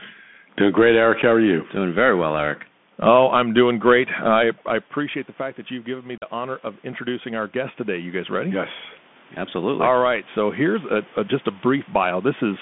Doing great, Eric. How are you? Doing very well, Eric. Oh, I'm doing great. I, I appreciate the fact that you've given me the honor of introducing our guest today. You guys ready? Yes. Absolutely. All right. So here's a, a, just a brief bio. This is